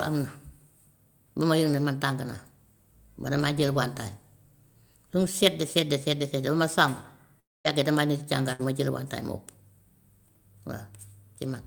am na lu may yëg ne man tàng naa ba damay jël wantaay, lu mu sedd sedd sedd sedd ba ma sàngu yàggee damay dindi càngaay bi ma jël wantaay ma uppu, waa ci man.